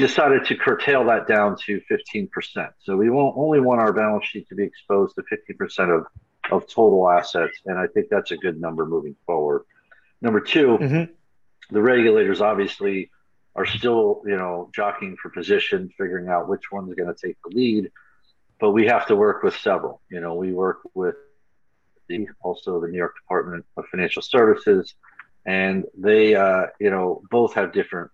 decided to curtail that down to 15%. So we only want our balance sheet to be exposed to 15% of, of total assets. And I think that's a good number moving forward. Number 2 mm-hmm. the regulators obviously are still, you know, jockeying for position, figuring out which one's going to take the lead. But we have to work with several. You know, we work with the, also the New York Department of Financial Services, and they, uh, you know, both have different